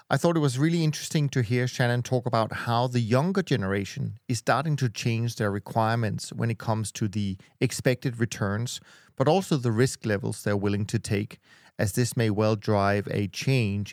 I thought it was really interesting to hear Shannon talk about how the younger generation is starting to change their requirements when it comes to the expected returns, but also the risk levels they're willing to take, as this may well drive a change